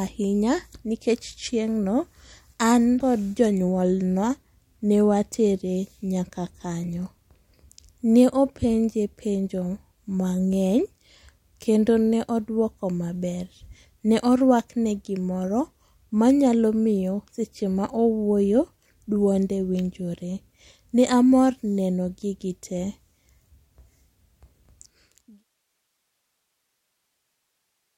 ahinya nikech chieng’ no an gi jonyuol na ne watere nyaka kanyo. Ne openje penjo mangeny kendo ne oduoko ma ber. Ne orwak ne gi moro ma nyalo miyo seche ma owuoyo duonde winjore. Ne amor neno gigi te. Gino ne omiya ilo